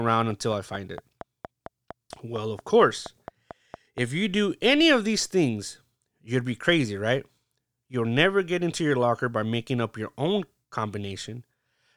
around until I find it." Well, of course. If you do any of these things, you'd be crazy, right? You'll never get into your locker by making up your own combination.